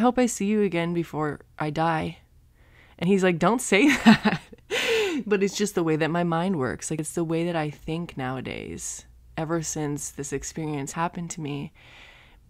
hope I see you again before I die. And he's like, Don't say that. but it's just the way that my mind works. Like, it's the way that I think nowadays, ever since this experience happened to me